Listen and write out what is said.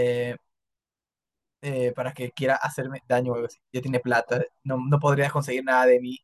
eh, eh, para que quiera hacerme daño o algo así. Ya tiene plata, no, no podrías conseguir nada de mí